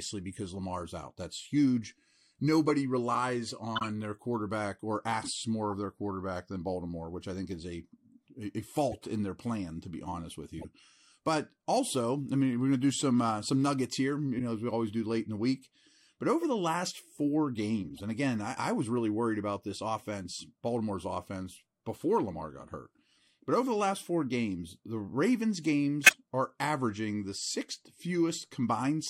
because Lamar's out. That's huge. Nobody relies on their quarterback or asks more of their quarterback than Baltimore, which I think is a a fault in their plan, to be honest with you. But also, I mean, we're going to do some uh, some nuggets here, you know, as we always do late in the week. But over the last four games, and again, I, I was really worried about this offense, Baltimore's offense, before Lamar got hurt. But over the last four games, the Ravens games are averaging the sixth fewest combined